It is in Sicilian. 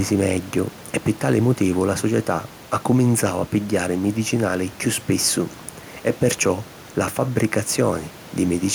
megghiu e pi tali motivu la società accuminzau a pigghiari midicinali chiù spissu e perciò la fabbricazioni di